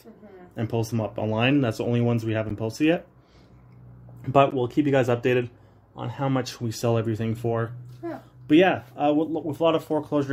Mm -hmm and post them up online. That's the only ones we haven't posted yet. But we'll keep you guys updated on how much we sell everything for. Yeah. But yeah, uh, with, with, a lot of foreclosure